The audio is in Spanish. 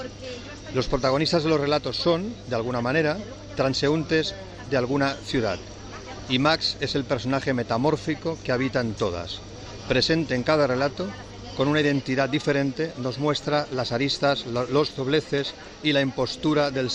Los protagonistas de los relatos son, de alguna manera, transeúntes de alguna ciudad. Y Max es el personaje metamórfico que habita en todas. Presente en cada relato, con una identidad diferente, nos muestra las aristas, los dobleces y la impostura del